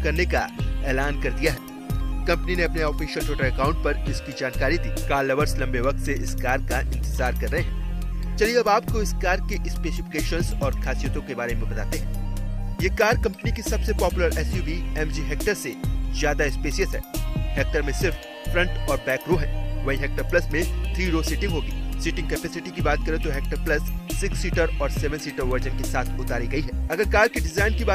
करने का ऐलान कर दिया है कंपनी ने अपने ऑफिशियल ट्विटर अकाउंट पर इसकी जानकारी दी कार लवर्स लंबे वक्त से इस कार का इंतजार कर रहे हैं चलिए अब आपको इस कार के स्पेसिफिकेशन और खासियतों के बारे में बताते हैं ये कार कंपनी की सबसे पॉपुलर एम जी हेक्टर ऐसी ज्यादा स्पेसियस है हेक्टर में सिर्फ फ्रंट और बैक रो है वही हेक्टर प्लस में थ्री रो सीटिंग होगी सीटिंग कैपेसिटी की बात करें तो हेक्टर प्लस सिक्स सीटर और सेवन सीटर वर्जन के साथ उतारी गई है अगर कार के डिजाइन की बात